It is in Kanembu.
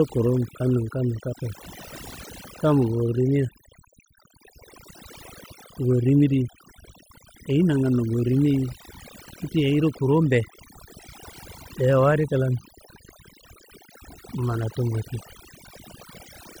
korun kan- nun kan- nun katte, kam gorrimia gorrimidi ayi nangando gorrimiye ti ti ayiro kurunmbe? Dayi awo di klan, manattu matti.